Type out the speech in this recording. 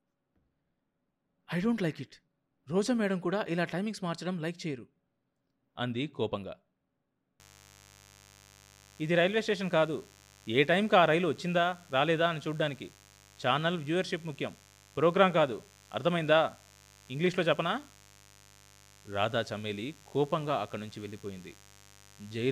I don't like it Roja madam కూడా ఇలా timings మార్చడం లైక్ చేయరు అంది కోపంగా ఇది రైల్వే స్టేషన్ కాదు ఏ టైంకి ఆ రైలు వచ్చిందా రాలేదా అని చూడ్డానికి ఛానల్ వ్యూవర్షిప్ ముఖ్యం ప్రోగ్రాం కాదు అర్థమైందా ఇంగ్లీష్లో చెప్పనా రాధా చమ్మేలి కోపంగా అక్కడి నుంచి వెళ్ళిపోయింది